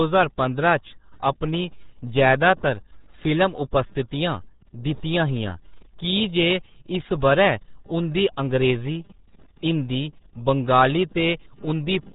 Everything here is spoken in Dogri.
ज्हार पंदरां च अपनी जैदातर फिल्म उपस्थितियां दित्तियां हियां की जे इस बʼरै उंʼदी अंग्रेजी, हिंदी, बंगाली ते उंʼदी